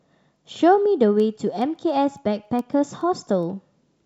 show me the way to M K S Backpackers Hostel